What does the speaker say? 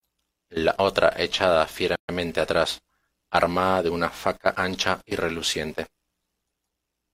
la otra echada fieramente atrás, armada de una faca ancha y reluciente.